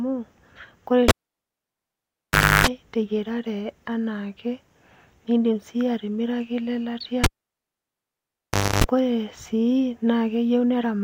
amu kore teyierare anaake nindim sii atimiraki lelatia Kore sii naakeyou neramati